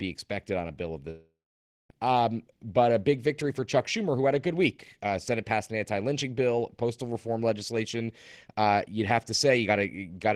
be expected on a bill of this Um, but a big victory for Chuck Schumer, who had a good week. Uh, Senate passed an anti-lynching bill, postal reform legislation. Uh, you'd have to say you gotta gotta